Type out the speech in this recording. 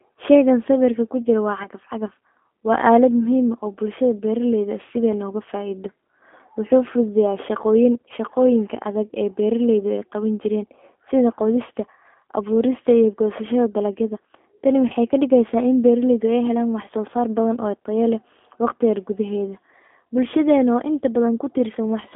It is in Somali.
Shayga sawirka ku jira waa traktor, waana aalad muhiim ah oo bulshada beeraleyda ah si weyn ugu faa’iido. Traktorka wuxuu fududeeyaa shaqooyinka adag ee beeraleydu ay qaban jireen, sida qodista, abuurista, iyo goosashada dalagyada. Tani waxay ka dhigeysaa in beeraleydu ay helaan wax-soosaar badan oo tayo leh waqti yar gudaheed. Bulshadeenna oo inta badan ku tiirsan